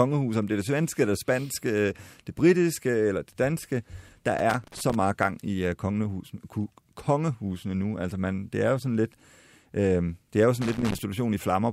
kongehus, om det er det svenske, det spanske, det britiske eller det danske. Der er så meget gang i øh, kongehusene, kongehusene nu. Altså, man, det er jo sådan lidt... Øh, det er jo sådan lidt en institution i flammer